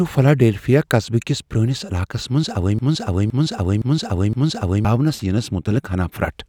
Philadelphia قصبہٕ کس پرٲنس علاقس منٛز عوٲمی لُٹاونہٕ ینس متعلق ہنا پھرٹھ ۔